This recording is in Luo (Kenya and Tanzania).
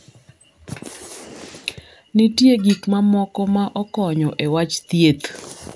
Nitie gik mamoko ma okonyo e wach thieth.